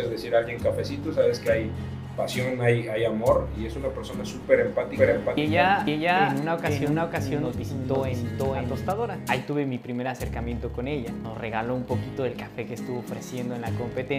decir a alguien cafecito sabes que hay pasión, hay, hay amor y es una persona súper empática. ella en una ocasión nos visitó en la tostadora. Ahí tuve mi primer acercamiento con ella. Nos regaló un poquito del café que estuvo ofreciendo en la competencia